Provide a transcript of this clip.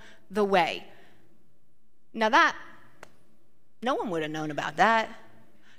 the way. Now, that, no one would have known about that.